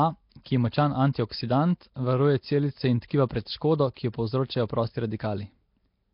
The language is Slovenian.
ki je močan antioksidant, varuje celice in tkiva pred škodo, ki jo povzročajo prosti radikali.